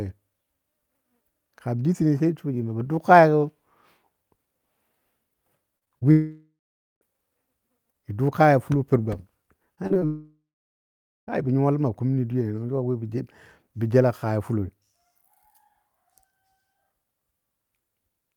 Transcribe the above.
Kam ditinɔ sai suwaji mə bə dʊ kayagɔ win Bə dʊ kaya fulo pər gwam. Na nəbɔ bə nyuwa ləma kumni dweyini jʊ a bwi bə jel a kaya fuloi.